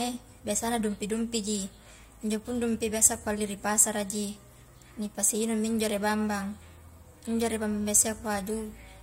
biasana dumpi-dumpiji, injopun dumpi biasa kuhalli ri pasaraji, nipasinungmi injo ere bambang, injo ri biasa ia kuhaju